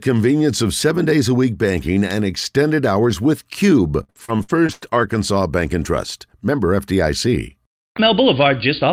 convenience of seven days a week banking and extended hours with Cube from First Arkansas Bank and Trust, member FDIC. Mel Boulevard, just off